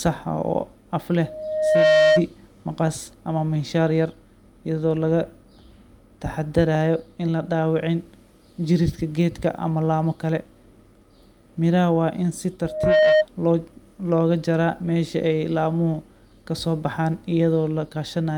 sax ah oo af leh sida mindi, maqas ama miinshaar yaryar, iyadoo laga taxadarayo in la dhaawicin jirridda geedka ama laamo kale. Midhaha waa in si tartiib ah looga jaraa meesha ay laamuhu ka soo baxaan, iyadoo la kaashanayo